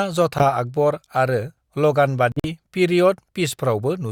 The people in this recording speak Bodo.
ज'धा आकबर आरो लगानबादि पीरियड पीसफ्रावबो